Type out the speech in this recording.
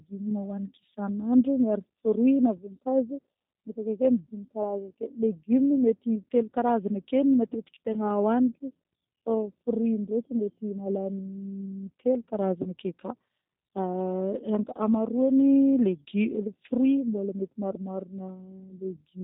légumes hoanik'isanandro miaro fruits na vônkazo misy akeke amin'ny dimy karazany ake: légume mety telo karazany ake no matetiky tegna hoaniko fô fruits ndreky mety mahalany telo karazany ake koà amaroany légumes fruits mbôla mety maromarona légume.